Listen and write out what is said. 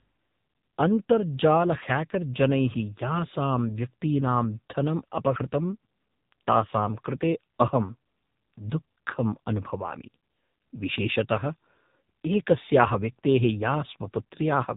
अन्तर्जालह्याकर्जनैः यासां व्यक्तीनां धनम् अपहृतं तासां कृते अहं दुःखम् अनुभवामि, विशेषतः एकस्याः व्यक्तेः या स्वपुत्र्याः